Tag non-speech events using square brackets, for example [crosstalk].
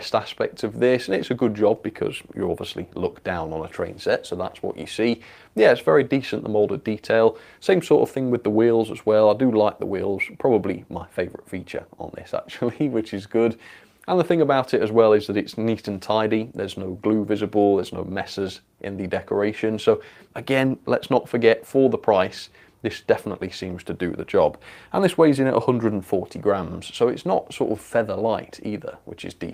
aspect of this and it's a good job because you obviously look down on a train set so that's what you see. Yeah it's very decent the moulded detail. Same sort of thing with the wheels as well. I do like the wheels, probably my favourite feature on this [laughs] actually which is good. And the thing about it as well is that it's neat and tidy. There's no glue visible, there's no messes in the decoration. So again, let's not forget for the price, this definitely seems to do the job. And this weighs in at 140 grams, so it's not sort of feather light either, which is